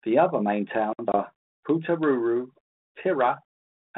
The other main towns are Putaruru, Tirau